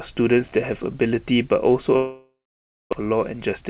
students that have ability but also for law and justice